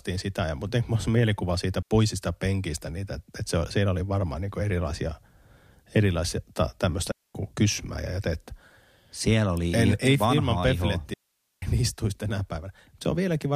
sitä, ja, muuten mulla on mielikuva siitä poisista penkistä, niitä, että se, siellä oli varmaan niin kuin erilaisia, erilaisia tämmöistä kuin kysmää ja jätettä. Siellä oli en, ei ilman peflettiä istuisi tänä päivänä. Se on vieläkin